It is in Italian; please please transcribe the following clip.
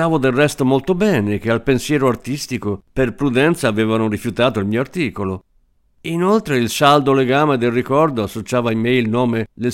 del resto molto bene che al pensiero artistico per prudenza avevano rifiutato il mio articolo. Inoltre il saldo legame del ricordo associava in me il nome del